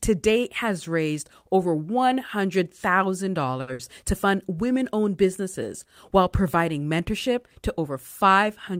to date has raised over $100,000 to fund women owned businesses while providing mentorship to over 500